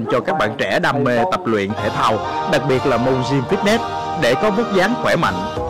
cho các bạn trẻ đam mê tập luyện thể thao, đặc biệt là môn gym fitness để có vóc dáng khỏe mạnh,